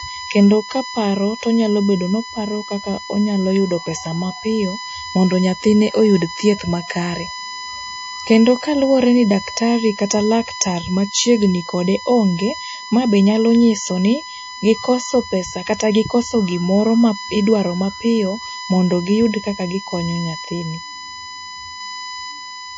kendo kaparo tonyalo bedo no oparo kaka onyalo yudo pesa mapiyo mondo nyathine oyud thieth makare. Kendo kaluwore ni daktari kata laktar machiegni kode onge ma be nyalo nyiso ni gikoso pesa kata gikoso gimoro ma idwaro mapiyo mondo giyudi kaka gikonyo nyathini.